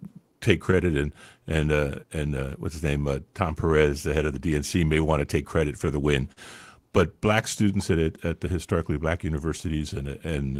take credit, and and uh, and uh, what's his name, uh, Tom Perez, the head of the DNC, may want to take credit for the win. But black students at at the historically black universities and and